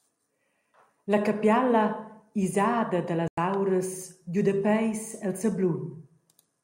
La capiala, isada dallas auras, giudapeis el sablun.